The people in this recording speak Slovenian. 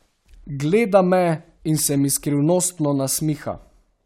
Gleda me in se mi skrivnostno nasmiha.